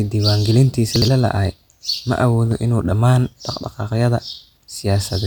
diwaan-gelintiisa la laalay ma awoodo inuu dhammaan dhaqdhaqaaqyada siyaasadeed